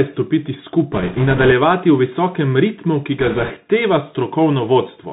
je stopiti skupaj in nadaljevati v visokem ritmu, ki ga zahteva strokovno vodstvo.